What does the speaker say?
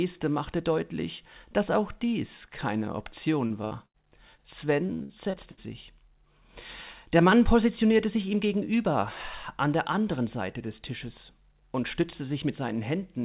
Geste machte deutlich, dass auch dies keine Option war. Sven setzte sich. Der Mann positionierte sich ihm gegenüber, an der anderen Seite des Tisches, und stützte sich mit seinen Händen